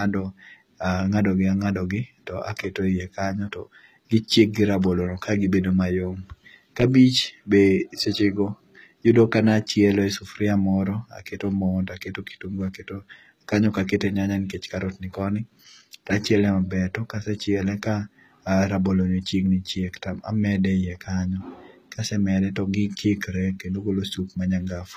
ang'ado ang'adogi ang'adogi. To aketogi e iye kanyo, to gichiek gi rabolo mayom. Kabich be seche go yudo ka nachielo e sufria moro, aketo mo aketo kitungu aketo, kanyo okakete nyanya nikech karot ni koni. Ta chiele maber, tok kasechiele ka raboloni ochiegni chiek, tamede e iye kanyo. kasemede to gikikre kendo golo sup manyangafu.